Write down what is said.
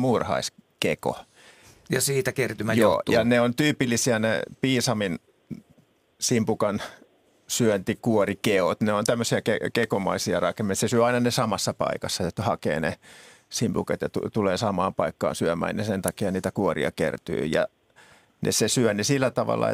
murhaiskeko. Ja siitä kertymä Joo, johtuu. ja ne on tyypillisiä ne piisamin simpukan syöntikuorikeot. Ne on tämmöisiä ke- kekomaisia rakennuksia. Se syö aina ne samassa paikassa, että hakee ne simpuket ja t- tulee samaan paikkaan syömään ja niin sen takia niitä kuoria kertyy. Ja ne se syö niin sillä tavalla,